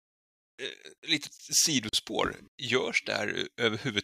eh, litet sidospår. Görs det här